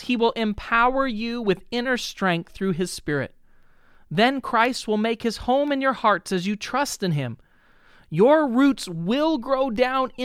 he will empower you with inner strength through his Spirit. Then Christ will make his home in your hearts as you trust in him your roots will grow down